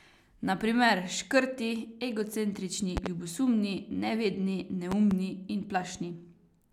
Na primer škrti, egocentrični, ljubosumni, nevedni, neumni in plašni.